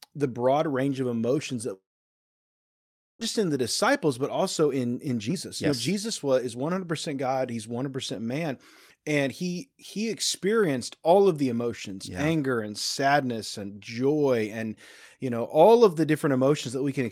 the broad range of emotions that just in the disciples but also in in Jesus. Yes. You know, Jesus was is 100% God, he's 100% man and he he experienced all of the emotions yeah. anger and sadness and joy and you know all of the different emotions that we can